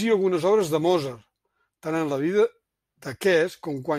algunes obres de Mozart, tant en vida d'aquest com